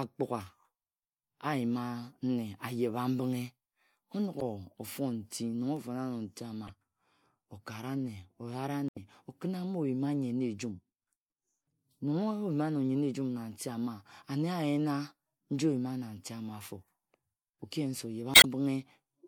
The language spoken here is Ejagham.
Akpugha ayima nne ayebhambinghe. Onogho-fon nti nong ofona-nor uti ama okara ane, oyare ane, okinna mma oyima nyen ejum Nong oyima-ano nyen ejum na nti ama. Anne ayena nji-oyima na nti ama-afo. Okiyen se oyebhambinghe